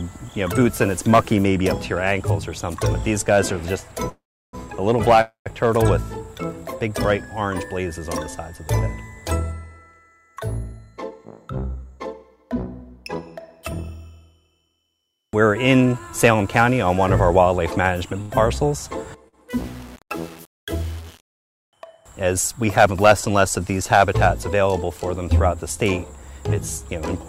you know, boots and it's mucky maybe up to your ankles or something. But these guys are just a little black turtle with big bright orange blazes on the sides of the head. We're in Salem County on one of our wildlife management parcels. As we have less and less of these habitats available for them throughout the state, it's you know,